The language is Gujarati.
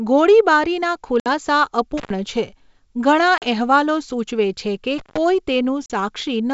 ગોળીબારીના ખુલાસા અપૂર્ણ છે, ઘણા અહેવાલો સૂચવે છે કે કોઈ તેનું સાક્ષી ન